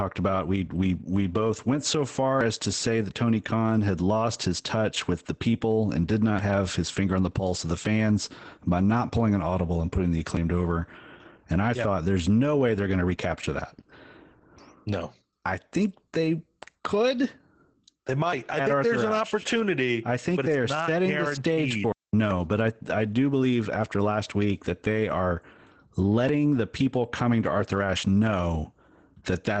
talked about we we we both went so far as to say that Tony Khan had lost his touch with the people and did not have his finger on the pulse of the fans by not pulling an audible and putting the acclaimed over. And I yeah. thought, there's no way they're going to recapture that. No, I think they could. They might. I think there's Ashe. an opportunity. I think they are setting guaranteed. the stage for No, but I I do believe after last week that they are letting the people coming to Arthur Ashe know that that's